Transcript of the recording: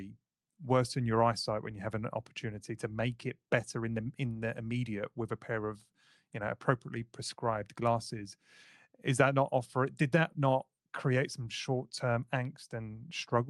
worsen your eyesight when you have an opportunity to make it better in the in the immediate with a pair of you know appropriately prescribed glasses is that not offer it did that not create some short-term angst and struggle